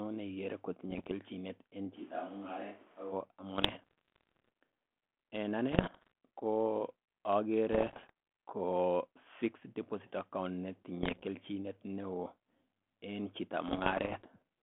ne igere kotinye keljinet en chitab mung'aret ako amunee? En anee ko ogere ko fixed deposit account netinye kelchinet neo en chitab mung'aret.